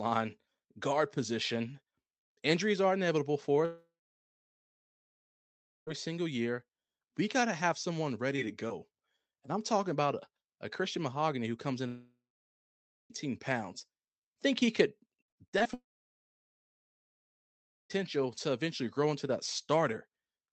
line guard position Injuries are inevitable for every single year. We got to have someone ready to go. And I'm talking about a, a Christian Mahogany who comes in 318 pounds. Think he could definitely potential to eventually grow into that starter